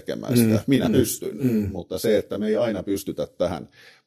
tekemään mm, sitä. Mm, Minä mm, pystyn, mm. mutta se, että me ei aina pystytä tähän.